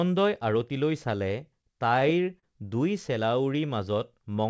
বিনন্দই আৰতিলৈ চালে তাইৰ দুই চেলাউৰি মাজত